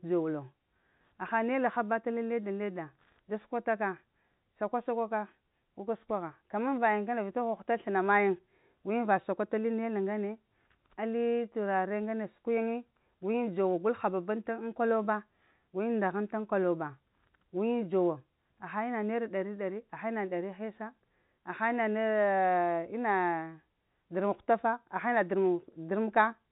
dzow lo, ha ha nela ha ba ta lo ŋ leda n leda da səkwata ka, sakwa-sakwa ka guka səkwagha kamaŋ vayiŋ ŋgane, vita huhəta sləna mayiŋ, gu yiŋ va sakwata li nela ŋgane ali turare ŋgane t'sarkw yiŋ guyin dzowo, gu yiŋ haba bante ŋ kaloba, guyin nda hən ta ŋ kwaloba, guyiŋ dzowo? Ha ina nera ɗari-ɗari? Ha ina ɗari hesa? Ha ina ne aaaah ina dərmaek hutafa? Ha ina dərm drəemka.